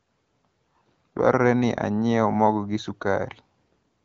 Dwarore ni anyiewu mogo gi sukari.